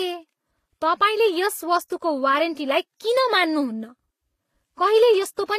तपाईँले यस वस्तुको वारेन्टीलाई किन मान्नहुन्न? कहिले यस्तो